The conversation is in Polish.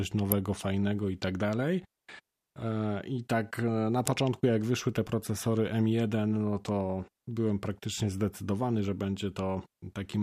nowego, fajnego i tak dalej. E, I tak e, na początku, jak wyszły te procesory M1, no to byłem praktycznie zdecydowany, że będzie to taki